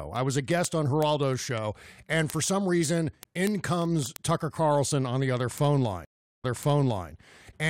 i was a guest on geraldo's show and for some reason in comes tucker carlson on the other phone line